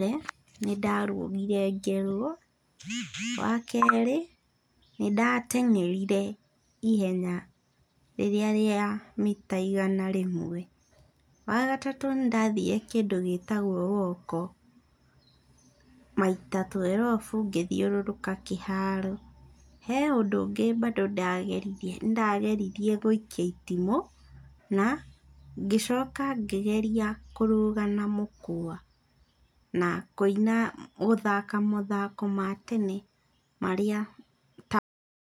nĩndarũgire ngerwo, wakerĩ, nĩndateng'erire ihenya rĩrĩa rĩa mita igana rĩmwe. Wa gatatũ nĩndathire kĩndũ gĩtwagwo woko, maita twerobu ngĩthiũrũrũka kĩharo. He ũndũ ũngĩ bandũ ndageririe, nĩndageririe gũikia itimũ, na ngĩcoka ngĩgeria kũrũga na mũkwa na kũina gũthaka mathako ma tene marĩa, ta